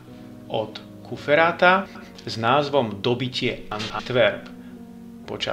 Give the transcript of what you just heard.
od Kuferáta s názvom Dobitie Antwerp. Počas